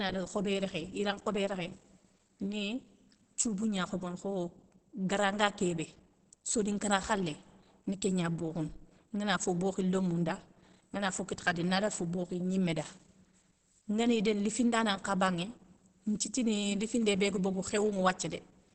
daga khobérékhé, yiran nkhobé rékhé, ni thioubou gna khobono kho garan nga kébé, soninkara khalé, ni kégna bokhounou, ngana fo boukhou lomou nda, ngana fo kita khadi na daga fobkhi gnimé da. Ngani dénni lifindana nkha banŋé, ntitini lifindé bégue bogou khéwou ŋa wathia dé,